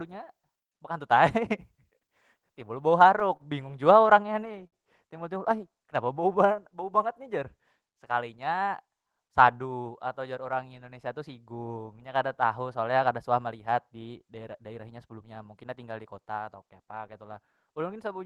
nya bekantut ae timbul bau haruk bingung jua urang nya ni timbul- timbul ai kenapa bau banar bau banget ni jar sekalinya sadu atau jar orang indonesia tu sigung inya kada tahu soalnya kada suah melihat didaerah- daerah inya sebelumnya mungkin nya tinggal dikota atau keapa ketu lah ulun gin